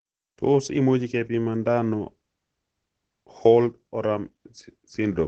Tos imuch kepimanda ano holt oram syndrome